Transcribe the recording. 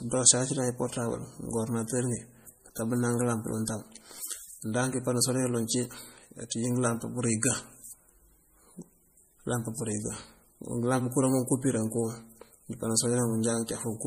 këësarësiran porëtabël, ngëworëdinatër ngí, këtábënan ngëlam dí untab. Ndank ipano soler ngëloŋ cí aţíj ngëlamp pur igë, ngëlamp pur igë. Ngëlamp kuraŋ ngun kúpirank kú, ngëmpano soler ngun jáaţ caf ngu